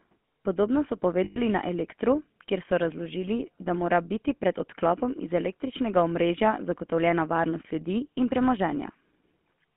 Podobno so povedali na Elektru, kjer so razložili, da mora biti pred odklopom iz električnega omrežja zagotovljena varnost ljudi in premoženja.